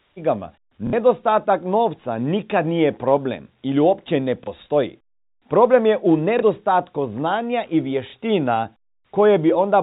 knjigama, nedostatak novca nikad nije problem ili uopće ne postoji. Problem je u nedostatku znanja i vještina koje bi onda